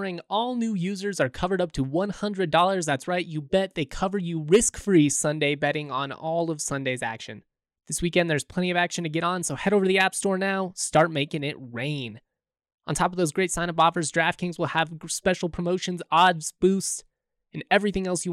all new users are covered up to $100. That's right, you bet they cover you risk free Sunday betting on all of Sunday's action. This weekend, there's plenty of action to get on, so head over to the App Store now, start making it rain. On top of those great sign up offers, DraftKings will have special promotions, odds boosts, and everything else you